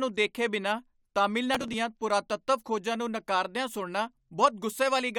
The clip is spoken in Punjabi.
ਨੂੰ ਦੇਖੇ ਬਿਨਾਂ ਤਾਮਿਲਨਾਡੂ ਦੀਆਂ ਪੁਰਾਤੱਤਵ ਖੋਜਾਂ ਨੂੰ ਨਕਾਰਦਿਆਂ ਸੁਣਨਾ ਬਹੁਤ ਗੁੱਸੇ ਵਾਲੀ